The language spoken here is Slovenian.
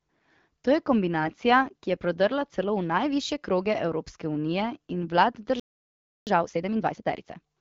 To je kombinacija, ki je prodrla celo v najvišje kroge Evropske unije in vlad držav sedemindvajseterice.